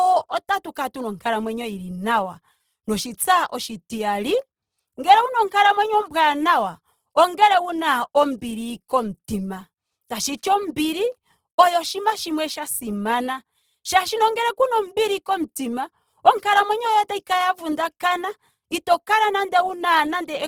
otatu kala tuna onkalamwenyo yili nawa. Noshitsa oshitiyali. ngele wuna onkalamwenyo ombwaanawa ongele wuna ombili komutima. Tashiti ombili oyo oshinima shimwe sha simana. molwaashoka ngele kuna ombili komutima onkalamwenyo yoye otayi kala yaa vundakana. Ito kala nando wuna